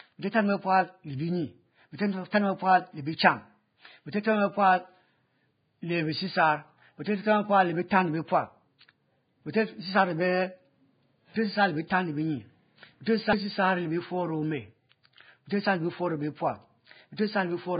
beteb betanyi bepual le binyi beteb betanyi bepual le bichan beteb betanyi bepual le bisisar befeb betanyi bepual le bitanyi bipual beteb besisar le bitanyi bipual beteb besisar le bitanyi binyi beteb besisar le bifuor ome beteb besisar le bifuor bepual beteb besisar le bifuor